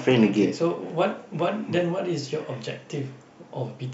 okay so what what then what is your objective of beating